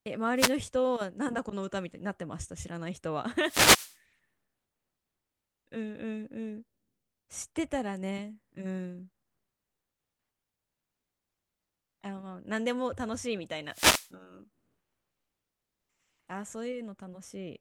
え、周りの人は、なんだこの歌みたいになってました、知らない人は。うんうんうん。知ってたらね、うん。あ、まあ、何でも楽しいみたいな。うん。あ、そういうの楽し